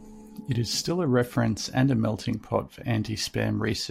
It is still a reference and a melting pot for anti-spam research